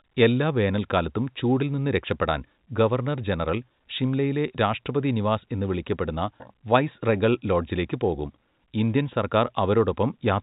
എല്ലാ വേനൽക്കാലത്തും ചൂടിൽ നിന്ന് രക്ഷപ്പെടാൻ ഗവർണർ ജനറൽ ഷിംലയിലെ രാഷ്ട്രപതി നിവാസ് എന്ന് വിളിക്കപ്പെടുന്ന വൈസ്റെഗൽ ലോഡ്ജിലേക്ക് പോകും, ഇന്ത്യൻ സർക്കാർ അവരോടൊപ്പം യാത്ര